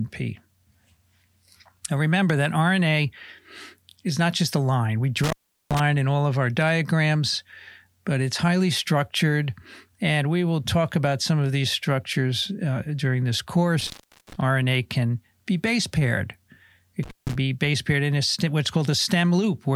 NP. Now remember that RNA is not just a line. We draw line in all of our diagrams, but it's highly structured. And we will talk about some of these structures uh, during this course. RNA can be base paired. It be base paired in a st- what's called a stem loop,